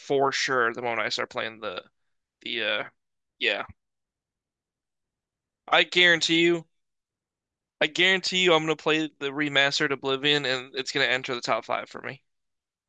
for sure the moment I start playing the the. Uh, yeah, I guarantee you. I guarantee you, I'm gonna play the remastered Oblivion, and it's gonna enter the top five for me.